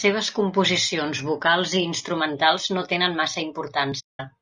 seves composicions vocals i instrumentals no tenen massa importància.